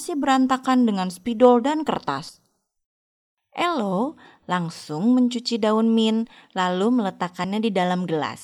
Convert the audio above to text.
berantakan dengan spidol dan kertas. Elo langsung mencuci daun mint lalu meletakkannya di dalam gelas.